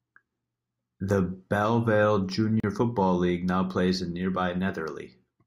The Belle Vale Junior football league now plays in nearby Netherley.